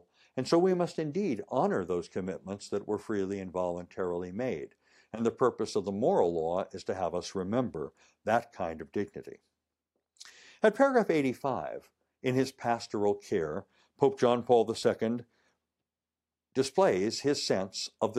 and so we must indeed honor those commitments that were freely and voluntarily made. And the purpose of the moral law is to have us remember that kind of dignity. At paragraph 85, in his pastoral care, Pope John Paul II displays his sense of the